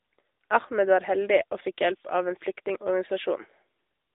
Ahmed var heldig, og fikk hjelp av en flyktningorganisasjon.